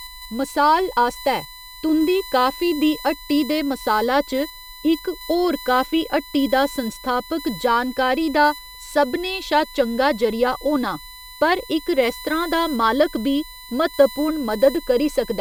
मसाल आस्तै, तुं'दी काफी दी हट्टी दे मसाला च इक होर काफी हट्टी दा संस्थापक जानकारी दा सभनें शा चंगा जरिया होना, पर इक रेस्तरां दा मालक बी म्हत्तवपूर्ण मदद करी सकदा